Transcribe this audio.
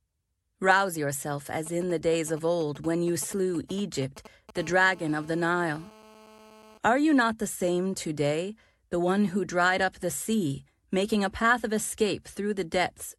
Rouse yourself as in the days of old when you slew Egypt, the dragon of the Nile. Are you not the same today, the one who dried up the sea, making a path of escape through the depths